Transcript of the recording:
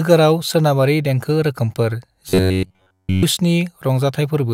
नोगोराव सोनाबारि देंखो रोखोमफोर जेरै ब्लूसनि रंजाथायफोरबो